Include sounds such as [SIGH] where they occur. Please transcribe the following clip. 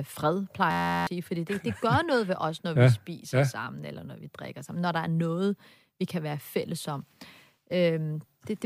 fred, plejer sige, fordi det, det gør [LAUGHS] noget ved os, når ja, vi spiser ja. sammen, eller når vi drikker sammen, når der er noget, vi kan være fælles om. Øhm, det, det